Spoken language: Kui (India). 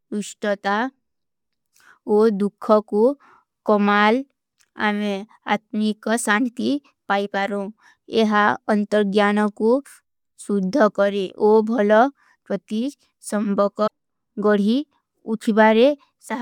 ତୁଷ୍ଟତା ଓ ଦୁଖା କୋ କମାଲ ଆମେ ଆତ୍ମୀ କା ସାଂତି ପାଈ ପାରୋଂ। ଯହା ଅଂତର ଗ୍ଯାନ କୋ ସୁଦ୍ଧ କରେଂ। ଓ ଭଲା ପତି ଶମ୍ବକ ଗଡୀ ଉଠିବାରେ ସାହତ